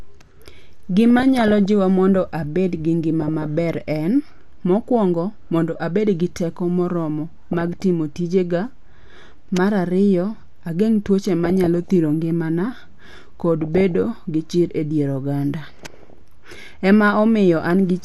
Gima nyalo jiwa mondo abedgi ngima maber en. Mokwongo mondo abedegi teko moromo mag timo tijega. Mar ariyo, ageng' tuoche manyalo thiro ngimana kod bedo gi chir e dier oganda. Ema omiyo an gi